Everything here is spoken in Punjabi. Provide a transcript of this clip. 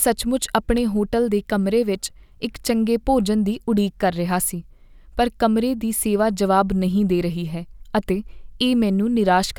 ਸੱਚਮੁੱਚ ਆਪਣੇ ਹੋਟਲ ਦੇ ਕਮਰੇ ਵਿੱਚ ਇੱਕ ਚੰਗੇ ਭੋਜਨ ਦੀ ਉਡੀਕ ਕਰ ਰਿਹਾ ਸੀ, ਪਰ ਕਮਰੇ ਦੀ ਸੇਵਾ ਜਵਾਬ ਨਹੀਂ ਦੇ ਰਹੀ ਹੈ ਅਤੇ ਇਹ ਮੈਨੂੰ ਨਿਰਾਸ਼